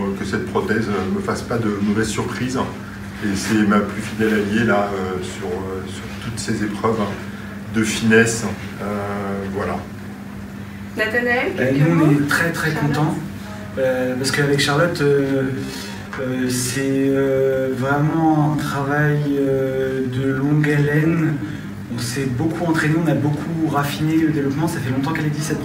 que cette prothèse ne me fasse pas de mauvaises surprises. Et c'est ma plus fidèle alliée là euh, euh, sur, toutes ces épreuves de finesse. Euh, voilà. Nathanaël Nous, on est très très contents. parce qu'avec Charlotte, c'est vraiment un travail de longue haleine. On s'est beaucoup entraîné, on a beaucoup raffiné le développement. Ça fait longtemps qu'elle existe cette